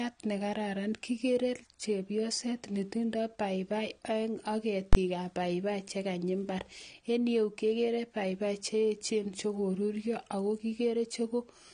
ne kararan. Kigere chepyoset ne tindoi papipai oeng ak ketik ab paipaik che kany mbar en yeu agere paipai che echen che karurio, aku kigere che